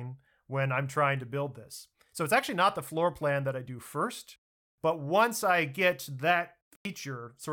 when I'm trying to build this. So it's actually not the floor plan that I do first. But once I get that feature sort